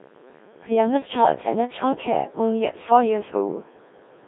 her youngest child attended childcare only at four years old